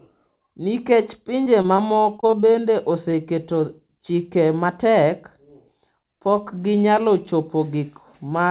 nikech pinje mamoko bende oseketo chike matek, pok ginyalo chopo gik